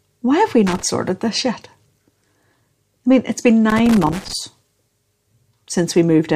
why have we not sorted this yet? I mean, it's been nine months since we moved